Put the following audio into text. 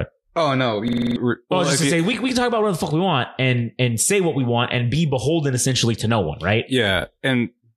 ahead. Oh no, yeah. We're, well, well, just to you, say we, we can talk about whatever the fuck we want and and say what we want and be beholden essentially to no one, right? Yeah, and